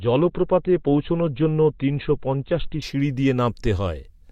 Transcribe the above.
জলপ্রপাতে পৌঁছনোর জন্য তিনশো পঞ্চাশটি সিঁড়ি দিয়ে নামতে হয়।